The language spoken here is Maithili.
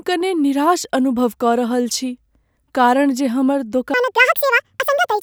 कने निराश अनुभव कऽ रहल छी कारण जे हमर दोकानक ग्राहक सेवा असङ्गत अछि।